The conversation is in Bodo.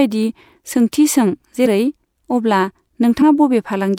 बाइदि सोंथि सों जेरै, अब्ला नोंथाङा बबे फालांगियाव